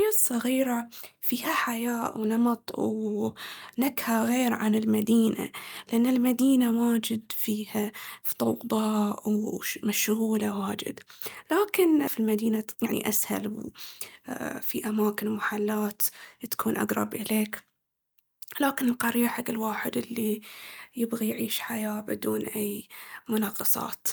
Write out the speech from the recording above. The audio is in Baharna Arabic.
الصغيرة فيها حياة ونمط ونكهة غير عن المدينة، لأن المدينة واجد فيها فوضى ومشغولة واجد. لكن في المدينة ت- يعني أسهل، اا في أماكن ومحلات تكون أقرب اليك، لكن القرية حق الواحد الي يبغي يعيش حياة بدون أي منغصات.